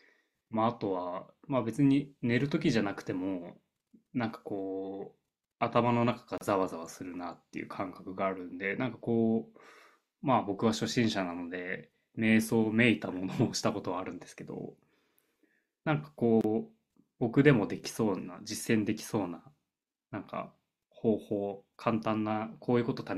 まああとは、まあ別に寝る時じゃなくても、なんかこう、頭の中がざわざわするなっていう感覚があるんで、なんかこう、まあ僕は初心者なので、瞑想めいたものをしたことはあるんですけど、なんかこう、僕でもできそうな、実践できそうな、なんか方法、簡単な、こういうこと試